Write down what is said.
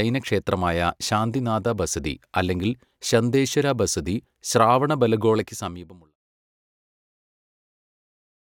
ജൈന ക്ഷേത്രമായ ശാന്തിനാഥ ബസദി അല്ലെങ്കിൽ ശന്തേശ്വര ബസദി ശ്രാവണബെലഗോളയ്ക്ക് സമീപമുള്ള ചരിത്രപ്രാധാന്യമുള്ള ക്ഷേത്ര നഗരമായ